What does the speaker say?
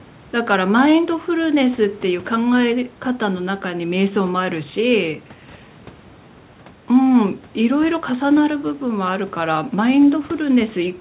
だからマインドフルネスっていう考え方の中に瞑想もあるし、うん、いろいろ重なる部分もあるから、マインドフルネスイ